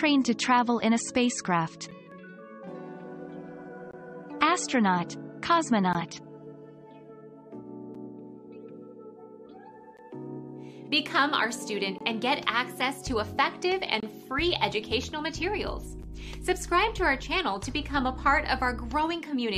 trained to travel in a spacecraft. Astronaut, cosmonaut. Become our student and get access to effective and free educational materials. Subscribe to our channel to become a part of our growing